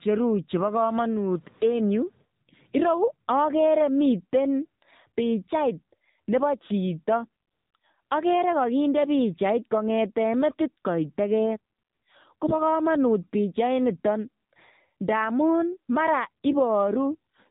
chocheru chebo komonut en yu, ireu okere miten pichait nebo chito, okere kokinde pichait kongeten metit koit teket kobo komonut pichainiton ndamun mara iboru